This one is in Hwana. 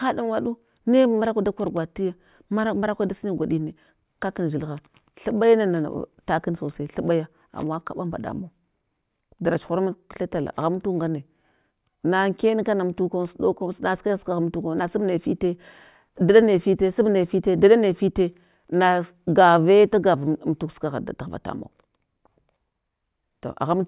haɗa gwaɗu, ne nu markwe da kor gwaɗtiya, mar marakwe dasina gwaɗine kak an dzil ha, thuɓe nanana, takni sosai thuɓaya amawa kaɓa mbaɗa mau, da chuhuramau t kwitha tala agha amtuk ngane, na anke kana amtuko, ansuɗokonas nasukwaghe sukwa amtuk anga, nasab naya fite duɗa naya fite sub naya fite duɗa naya fite na nas gave tgava amtuk sukwagha da taghva tamawa, to agha amtuk